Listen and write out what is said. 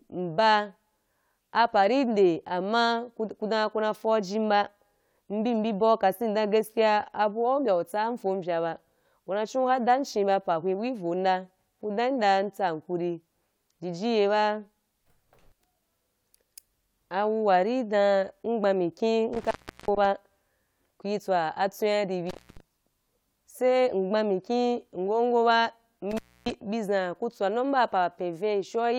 nba apa ri dei amma ku dan kuna fo’a jiba, mbi mbi bau kasin ndan “gaskiya” abuwa mbya utsa’a nfovya ba, una chon uhadan cin ba apa wa hweh bu ivon da, ku dan yim dan mm tsa hankuri jiji ye ba, awuwari dan ngba mikhi, ba, kui twa ɛtwen ribi sai ngha mikhi ngogo ba, bi zain, ki twa numba pu pa pin vishon’a